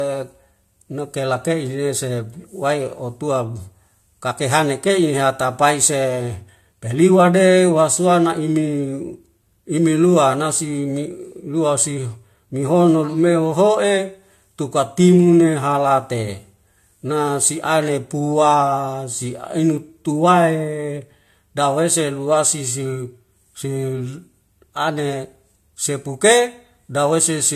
nakelak kei ihneseb wai o tuam kake hane kei hi hatapae se pehlihwade wasuana na'imeu imelua nasi mi lua siuh mohono meu whoho'e tikatimune halate nasi ane puasi inuk tuwae dawese luasisiu siu siuz ane sepuke dawesi